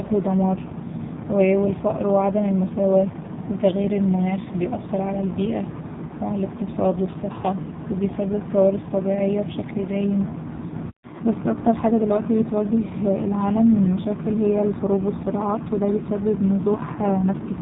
ودمار والفقر وعدم المساواة وتغييرالمناخ بيأثر على البيئة وعلى الإقتصاد والصحة وبيسبب كوارث طبيعية بشكل دايم، بس أكتر حاجة دلوقتي بتواجه العالم من مشاكل هي الحروب والصراعات وده بيسبب نزوح ناس كتير